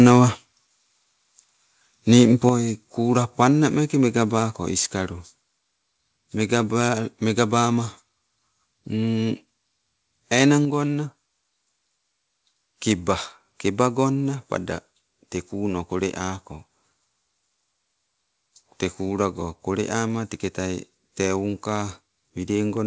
manawa, nimpoi kula panna meke megabako iskalo, mega ba- mega bama enang gonna keba, kebagonna pada tee kenno koleako. Tee kulago koleama teketai, tee ungkaa wileng gonna